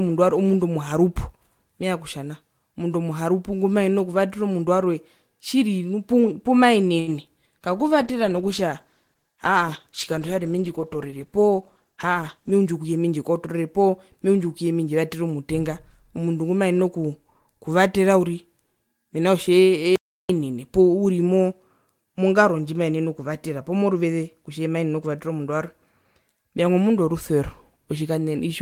omundu warwe omundu omuharupu meya kutjanao omundu omuharupu ngumaenene okuvatera omundu warwe tjiri nu pu pumaenene kakuvatera nokutja aahaa otjikando tjarwe mendjikotorere poo aahaa meundju kuye mendjikotoorere poo meundju kuye mendjivatere omutenga omundu ngumaenene oku okuvatera uriri mena rokutja eye maenene poo uri moo mongaro ndjimaenene okuvatera poo uri moruveze kutja eemaenene okuvatera omundu warwe mbiyanga omundu worusuvero otjikanena itjo.